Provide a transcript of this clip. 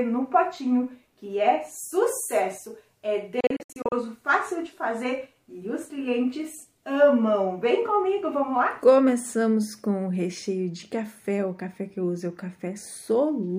no potinho que é sucesso, é delicioso, fácil de fazer e os clientes amam. Vem comigo, vamos lá? Começamos com o recheio de café, o café que eu uso é o café solúvel